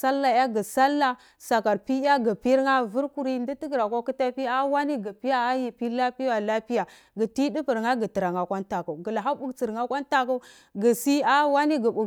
salah ya gu ya solar sakar pi yo gu pi vur kuri ndu tugura kwa kuta ki ah wone gu piya gupi lapiya wai ah lapiya gu pi duvir neh gu toror nheh lakwa ntaku gu lukwa puktsir nheh akwa ntaku gu si aha wani go pok